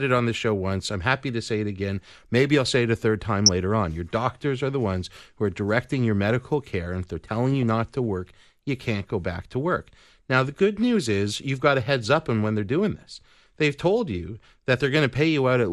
it on the show once. I'm happy to say it again. Maybe I'll say it a third time later on. Your doctors are the ones who are directing your medical care, and if they're telling you not to work, you can't go back to work. Now, the good news is you've got a heads up on when they're doing this they've told you that they're going to pay you out at